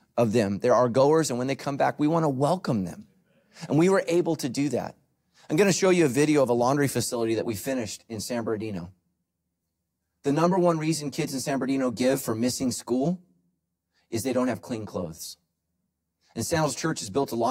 of them. they are our goers, and when they come back, we want to welcome them. And we were able to do that. I'm going to show you a video of a laundry facility that we finished in San Bernardino. The number one reason kids in San Bernardino give for missing school is they don't have clean clothes. And Sandals Church has built a laundry